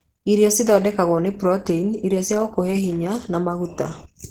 Irio cithondeketeo nĩ protĩini, irio cia gũkũhe hinya na maguta.